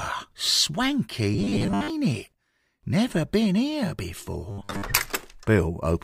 swanky here, ain't it? Never been here before. Bill opens